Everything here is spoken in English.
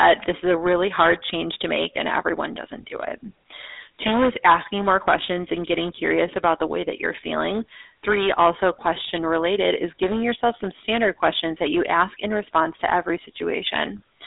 that this is a really hard change to make and everyone doesn't do it. Two is asking more questions and getting curious about the way that you're feeling. Three, also question related, is giving yourself some standard questions that you ask in response to every situation.